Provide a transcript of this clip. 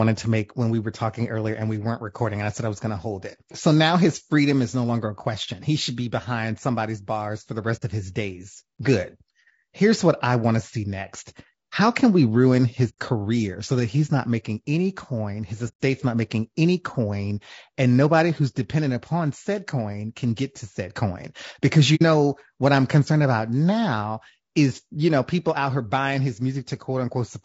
wanted to make when we were talking earlier and we weren't recording. And I said I was going to hold it. So now his freedom is no longer a question. He should be behind somebody's bars for the rest of his days. Good. Here's what I want to see next. How can we ruin his career so that he's not making any coin, his estate's not making any coin, and nobody who's dependent upon said coin can get to said coin? Because you know what I'm concerned about now is you know people out here buying his music to quote unquote support